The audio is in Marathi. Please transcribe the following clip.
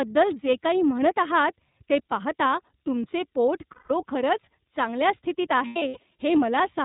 जे काही म्हणत आहात ते पाहता तुमचे पोट खरोखरच चांगल्या स्थितीत आहे हे मला